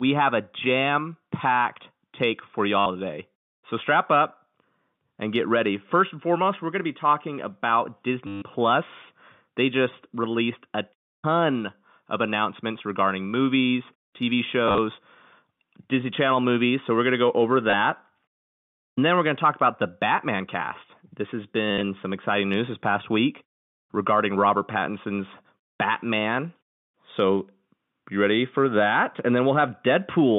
we have a jam packed take for y'all today. So strap up and get ready. First and foremost, we're going to be talking about Disney Plus. They just released a ton of announcements regarding movies, TV shows, Disney Channel movies. So we're going to go over that. And then we're going to talk about the Batman cast. This has been some exciting news this past week regarding Robert Pattinson's Batman. So, you ready for that? And then we'll have Deadpool